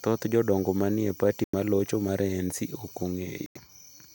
Thoth jodongo ma ni e parti ma locho mar ANC ok ong’eyo.